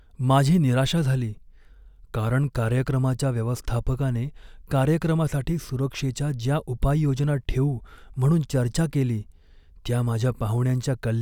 माझी निराशा झाली, कारण कार्यक्रमाच्या व्यवस्थापकाने कार्यक्रमासाठी सुरक्षेच्या ज्या उपाययोजना ठेवू म्हणून चर्चा केली त्या माझ्या पाहुण्यांच्या